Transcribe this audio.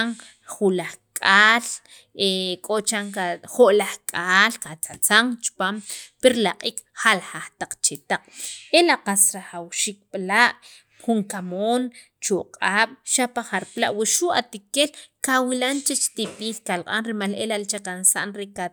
ju'laj k'aal k'o chiran jo'laj k'aal katzatzan chipaam pi laq'iik jaljaq taq chetaq ela' qas rajawxiik b'la' jun kamoon choq'ab' xapa' jarpala' wuxu' atikeel kawilan chich tib'iliil kalaq'an rimal ela' li chakansa'n re